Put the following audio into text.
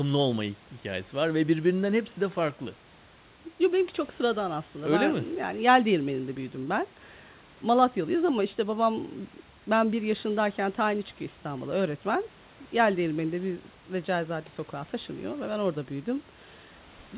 olma hikayesi var. Ve birbirinden hepsi de farklı. Yo, benimki çok sıradan aslında. Öyle ben, mi? Yani yel değirmeninde büyüdüm ben. Malatyalıyız ama işte babam ben bir yaşındayken tayini çıkıyor İstanbul'a öğretmen. Yel değirmeninde bir Recaizade sokağa taşınıyor ve ben orada büyüdüm